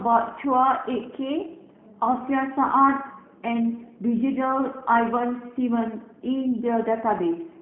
about Chua Ek Kay Alfian Sa'at and Brigadier Ivan Simson in the database